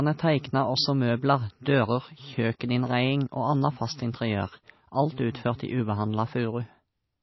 teikna også møblar, dører, kjøkeninnreiing og anna fast interiør, alt utført i ubehandla furu.